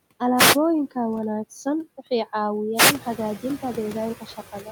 Alaabooyinka ka wanaagsan waxay caawiyaan hagaajinta deegaanka shaqada.